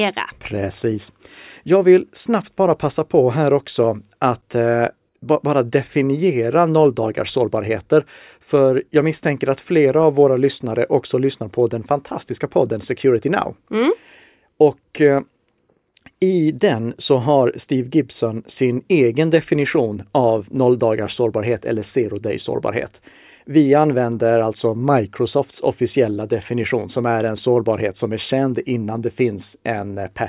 Precis. Jag vill snabbt bara passa på här också att eh, bara definiera nolldagars sårbarheter. För jag misstänker att flera av våra lyssnare också lyssnar på den fantastiska podden Security Now. Mm. Och eh, i den så har Steve Gibson sin egen definition av nolldagars sårbarhet eller zero day sårbarhet. Vi använder alltså Microsofts officiella definition som är en sårbarhet som är känd innan det finns en